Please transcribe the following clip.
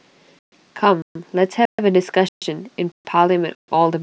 come let's have A discussion in parliament all the